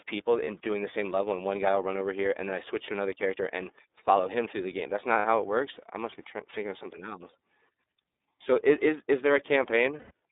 people and doing the same level, and one guy will run over here, and then I switch to another character, and follow him through the game. That's not how it works. I must be tr thinking of something else. So is is, is there a campaign?